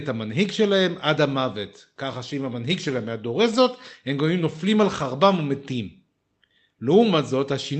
את המנהיג שלהם עד המוות, ככה שאם המנהיג שלהם היה דורס זאת, הם גם היו נופלים על חרבם ומתים. לעומת זאת,